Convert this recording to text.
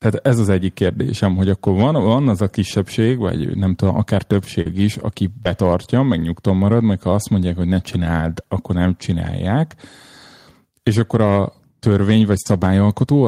Tehát ez az egyik kérdésem, hogy akkor van, van az a kisebbség, vagy nem tudom, akár többség is, aki betartja, meg nyugton marad, meg ha azt mondják, hogy ne csináld, akkor nem csinálják. És akkor a törvény vagy szabályalkotó